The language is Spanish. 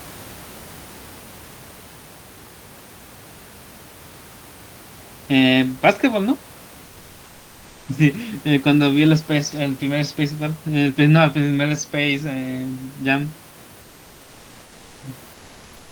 Eh, básquetbol, ¿no? Sí, eh, cuando vi el, space, el primer Space Ball, eh, pues, no, el primer Space eh, Jam.